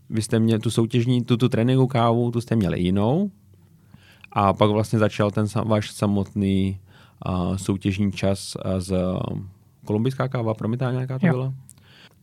vy jste měli tu soutěžní, tu, tu tréninku kávu, tu jste měli jinou. A pak vlastně začal ten sam, váš samotný uh, soutěžní čas z uh, kolumbijská káva, promitá nějaká to jo. byla?